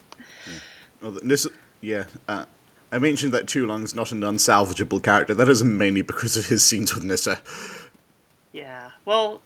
Hmm. Well, this, yeah, uh, I mentioned that Tulung's not an unsalvageable character. That is mainly because of his scenes with Nyssa. Yeah, well,